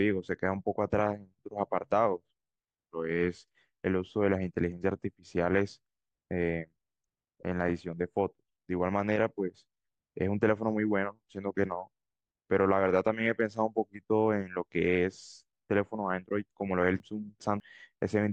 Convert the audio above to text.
digo, se queda un poco atrás en otros apartados ejemplo, es el uso de las inteligencias artificiales eh, en la edición de fotos. De igual manera, pues es un teléfono muy bueno, siendo que no, pero la verdad también he pensado un poquito en lo que es teléfono Android, como lo es el Samsung s